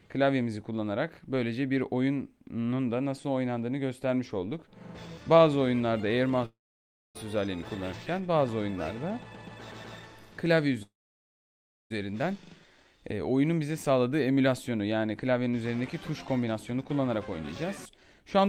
klavyemizi kullanarak böylece bir oyunun da nasıl oynandığını göstermiş olduk. Bazı oyunlarda Air Mouse özelliğini kullanırken bazı oyunlarda klavye üzerinden e, oyunun bize sağladığı emülasyonu yani klavyenin üzerindeki tuş kombinasyonunu kullanarak oynayacağız. Şu anda